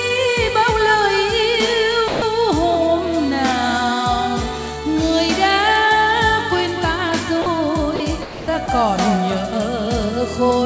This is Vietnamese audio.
khôn